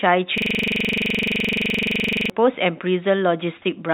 Chai Chee Post and Prison Logistic